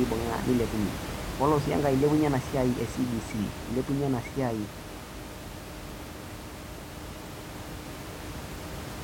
eibung'a neilepunye, yiolo sii enkae ilepunye ena siai e cbc ilepunye ena siai.